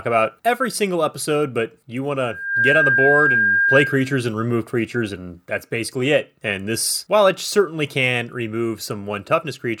about every single episode, but you want to get on the board and play creatures and remove creatures, and that's basically it. And this, while it certainly can remove some one toughness